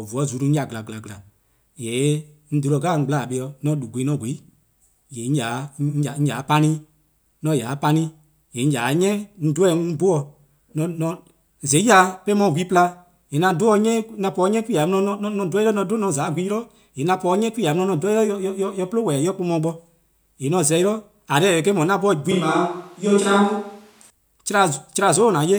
:fueh-eh zuu-a no 'on ya :gla :gla :gla, :yee' 'on :dhe-dih 'jen 'on gba buh :mor 'on du gwehn 'on :gweh 'i, 'on :ya 'de 'pani, :mor 'on :ya 'de 'pani, :yee' 'on :ya 'de 'ni 'on dhe-eh 'o 'on 'bhun 'dih, :zai' :mor 'on 'ye gwehn pla, :yee' 'an po 'de 'ni 'de 'plea' 'di 'an dhe 'o 'yli dih :mor eh 'dhu 'on :za 'o gwehn 'yli :mor eh 'dhu 'on :za 'de gwehn 'yli :yee' 'an po 'de 'ni 'plea 'di 'an dhe 'o 'yli-dih 'ye 'plun :wehbeh: :eh 'ye gbor tebe:, :yee' 'an 'bhorn 'gwehn :dao' eh 'ye 'chlan 'wluh, 'chlan 'zoo :an 'ye